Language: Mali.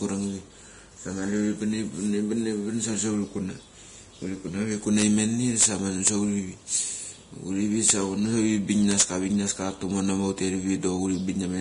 kureng ivi. Sa mali huri bani bani ban sa kule sa huri kutna, huri kutna imene da samano sa hurivi, hurivi savono da huribangas ka vingas kak tumono sa hutek ivi do huri bing name